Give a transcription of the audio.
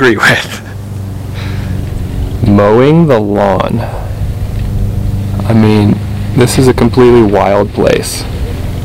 agree with. Mowing the lawn. I mean, this is a completely wild place.